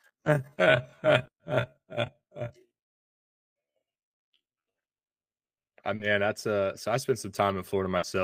I uh, mean that's uh so I spent some time in Florida myself.